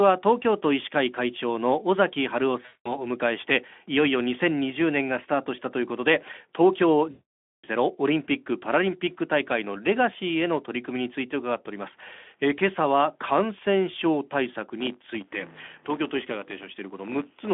は東京都医師会会長の尾崎春夫さお迎えしていよいよ2020年がスタートしたということで東京2020オリンピック・パラリンピック大会のレガシーへの取り組みについて伺っております、え今朝は感染症対策について東京都医師会が提唱しているこの6つの